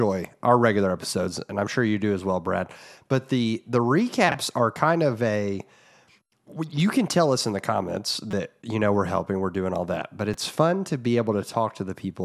enjoy our regular episodes and I'm sure you do as well, Brad, but the the recaps are kind of a you can tell us in the comments that you know we're helping we're doing all that but it's fun to be able to talk to the people